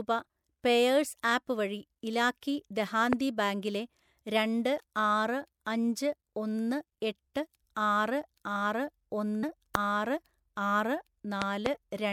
payers app വഴി ഇലാക്കി ദെഹാന്തി ബാങ്കിലെ രണ്ട് ആറ് അഞ്ച് ഒന്ന് എട്ട് ആറ് ആറ് ഒന്ന് ആറ് ആറ് നാല്